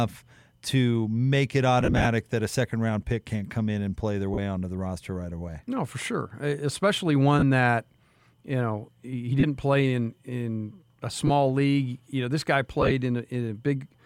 to make it automatic that a second round pick can't come in and play their way onto the roster right away. No, for sure, especially one that you know he didn't play in in a small league. You know, this guy played in a, in a big